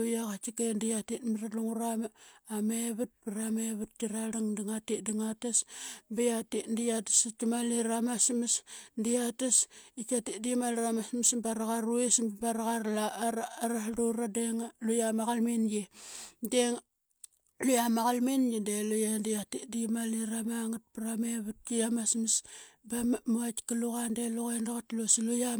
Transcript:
luqia qatike da qia tit pra mevarki rarlang da mngatit da ngatas, ba qia tit da qiatas. Ki mali rama smas da qiatas i kia tit da qia mali rama smas barak aravis ba barak srlura. Luqia ma qalmingi de luqe da qiatit da qia mali ramangat pra mevatki i ama smas ba ma vaitka luqa de da qa tlu sa luqia